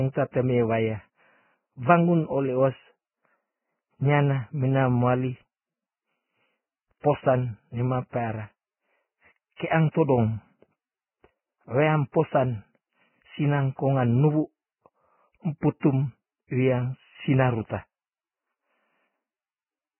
tatele waya fangun oleos nyana mina moali posan nema para, kean todong weam posan sinang kongan nuwu, emputum wiang sinaruta,